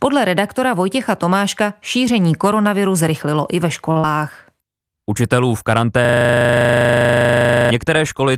Podle redaktora Vojtěcha Tomáška šíření koronaviru zrychlilo i ve školách. Učitelů v karanténě některé školy